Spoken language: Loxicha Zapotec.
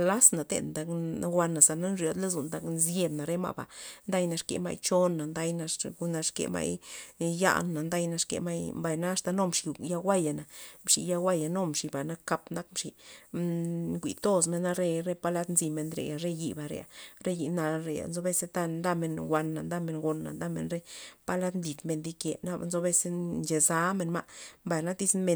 na tenn- tak wanaza na ryot lozon tak nzyebna re ma'ba nday naxke ma'y chona nday na ze naxke ma'y yan nday naxke ma'y, mbay asta nu mbux ya jwua'ya mxi ya jwua'ya nu mxiba nakap nak mxi ndo jwi tozmena re- re palad nzy menre re yiba' re yi nalre'a nzo bes ta ndamen wana ndamen ndamen ngon ndamen re palad nlitmen thi ke naba nzo bes ncha zamen ma', mbay na tyz men